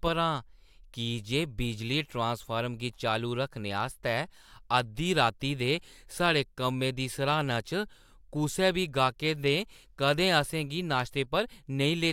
पर आं की जे बिजली ट्रांसफॉर्मर गी चालू रक्खने आस्तै अद्धी राती दे साढ़े कम्मै दी सराह्‌ना च कुसै बी गाह्कै ने कदें असें गी नाश्ते पर नेईं